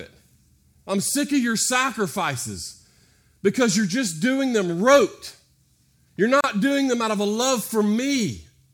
it. I'm sick of your sacrifices because you're just doing them rote. You're not doing them out of a love for me.